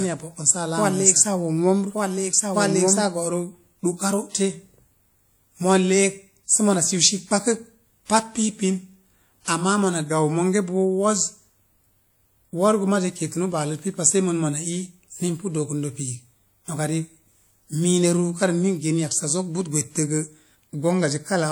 ni a bo̱'kən saa laan we̱e̱sak. Koo a le'ek saa wom womr, koo a le'ek saa go̱'rə ɗuka ro'te, mona le'ek sə mona siu sipkpa kək pat pii pin. Amma mona gau monge boo wo̱z, wo̱ru gə maza i keetənu baaləz pii pa sei mon mona ii nin pu dookəndə piik. Noka riik, miinə ruukarə ni n geen yaksa zok but gwettə gə, gongazi kala